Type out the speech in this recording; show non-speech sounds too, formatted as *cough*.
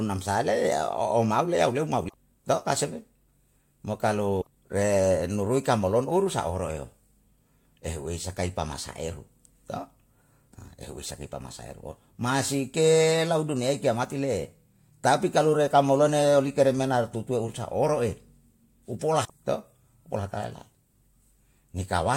nam sa le'e *unintelligible* um mau le'e au mau *unintelligible* ke sem le? Mo kalu re nurui kamolono uru sa oho re yo. Ehuwei sakai pamasa eru. *unintelligible* ehuwei saka pamasa eru. *unintelligible* masi ke lau duniyai kiamati le'e, tapi kalu re kamolono ye oli kemerena tutue usa oro'e upuo *unintelligible* upulo hatala ela'e. ni kawasa